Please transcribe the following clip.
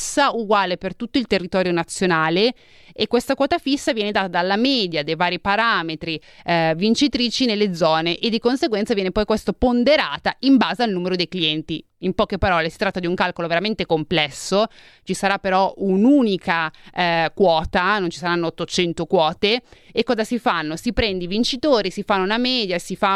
uguale per tutto il territorio nazionale e questa quota fissa viene data dalla media dei vari parametri eh, vincitrici nelle zone e di conseguenza viene poi questo ponderata in base al numero dei clienti. In poche parole si tratta di un calcolo veramente complesso, ci sarà però un'unica eh, quota, non ci saranno 800 quote e cosa si fanno? Si prende i vincitori, si fa una media, si fa